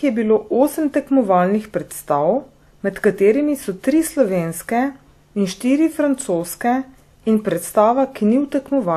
je bilo osem tekmovalnih predstav, med katerimi so tri slovenske in štiri francoske, in predstava, ki ni v tekmovalnem